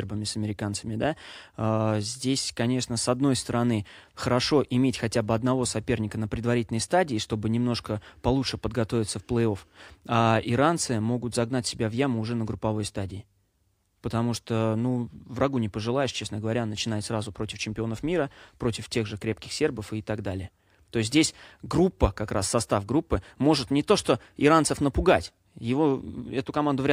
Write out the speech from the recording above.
сербами с американцами, да. Э, здесь, конечно, с одной стороны, хорошо иметь хотя бы одного соперника на предварительной стадии, чтобы немножко получше подготовиться в плей-офф. А иранцы могут загнать себя в яму уже на групповой стадии потому что, ну, врагу не пожелаешь, честно говоря, начинать сразу против чемпионов мира, против тех же крепких сербов и так далее. То есть здесь группа, как раз состав группы, может не то, что иранцев напугать, его, эту команду вряд